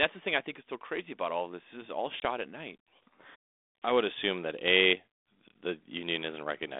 that's the thing I think is so crazy about all this. This is all shot at night. I would assume that A, the union isn't recognized